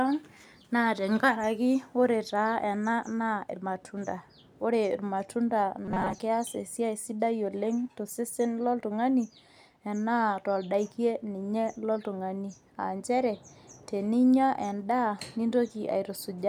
ang naa tenkaraki ore taa ena naa irmatunda. Ore irmatunda naa keas esiai sidai tosesen loltungani enaa toldakie ninye loltungani aa nchere teninye endaa , nintoki aitusujaa